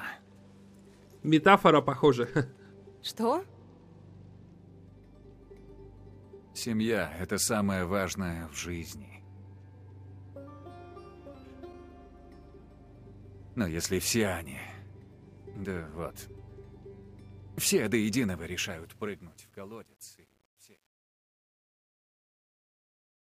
Метафора, похоже. Что? Семья — это самое важное в жизни. Но ну, если все они... Да вот. Все до единого решают прыгнуть в колодец, и все...